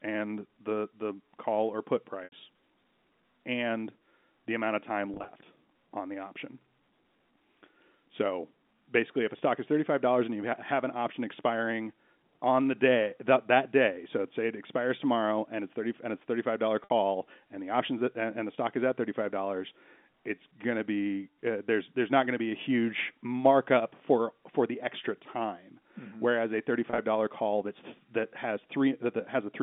and the the call or put price, and the amount of time left on the option. So basically, if a stock is thirty five dollars and you ha- have an option expiring on the day that that day. So say it expires tomorrow, and it's thirty and it's thirty five dollar call, and the options and, and the stock is at thirty five dollars. It's gonna be uh, there's there's not gonna be a huge markup for for the extra time. Mm-hmm. Whereas a thirty five dollar call that's that has three that, that has a three